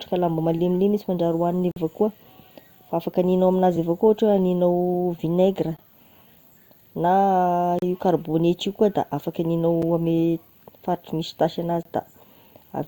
ka oe lamba malemilemy izy fa manzary hoaniny avao koa, afaka anigao amin'azy avao ako a, ohatry oe haninao vinaigre, na io karibonetra io koa da afaky aninao ame faritra misy tasy anazy da